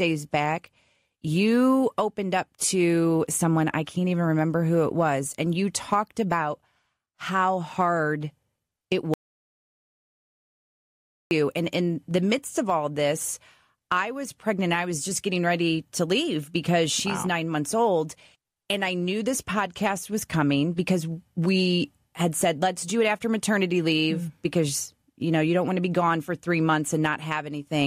days back, you opened up to someone, I can't even remember who it was, and you talked about how hard it two. And in the midst of all this, I was pregnant. I was just getting ready to leave because she's wow. nine months old. And I knew this podcast was coming because we had said, let's do it after maternity leave mm-hmm. because, you know, you don't want to be gone for three months and not have anything.